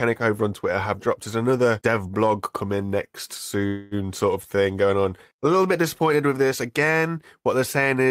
Mechanic over on Twitter have dropped us another dev blog coming next soon sort of thing going on. A little bit disappointed with this. Again, what they're saying